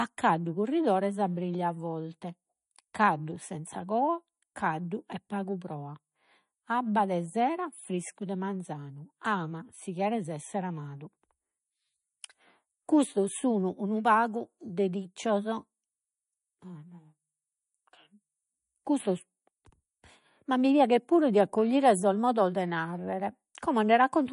a caddu curridore, sa briglia forte, caddu senza coa, caddu 'e pagu proa, abba de sera, friscu de manzanu, ama si cheres essere amadu, amare e non esser amadu. Custos sun unu pagu de dicios custos ma mi piaghet puru de accoglire sos modos de narrere. Como nde racconto